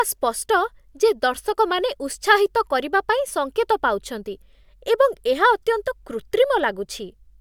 ସ୍ପଷ୍ଟ ଯେ ଦର୍ଶକମାନେ ଉତ୍ସାହିତ କରିବା ପାଇଁ ସଙ୍କେତ ପାଉଛନ୍ତି ଏବଂ ଏହା ଅତ୍ୟନ୍ତ କୃତ୍ରିମ ଲାଗୁଛି